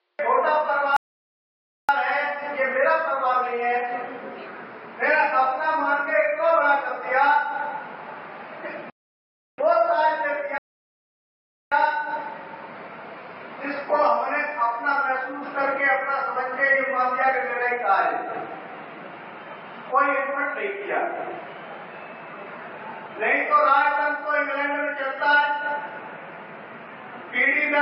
छोटा परिवार है ये मेरा परिवार नहीं है मेरा अपना मान के इतना बड़ा कर दिया दिया जिसको महसूस करके अपना समझ के ये मान लिया कि मेरा ही कार्य कोई एफर्ट नहीं किया नहीं तो राजतंत्र तो इंग्लैंड में चलता है पीढ़ी